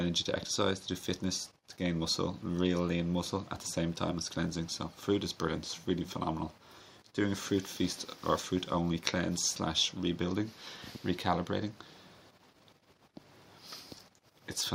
energy to exercise to do fitness to gain muscle real lean muscle at the same time as cleansing so fruit is brilliant it's really phenomenal doing a fruit feast or fruit only cleanse slash rebuilding recalibrating it's